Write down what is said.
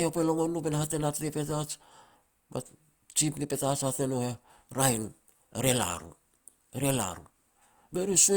Taoif e longon no be na hat e na tei Petats, ba jif ni Petats e hat ne no heh, "Raeh i no, eri la ro, eri la ro." Be ru suai